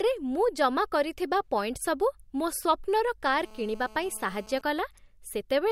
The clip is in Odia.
ମୁଁ ଜମା କରିଥିବା ପଏଣ୍ଟସବୁ ମୋ ସ୍ୱପ୍ନର କାର୍ କିଣିବା ପାଇଁ ସାହାଯ୍ୟ କଲା, ସେତେବେଳେ